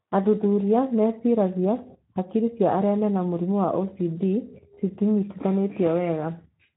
Athuthuria meciragia hakiri cia arĩa mena mũrimũ wa OCD citinyitanĩtio wega.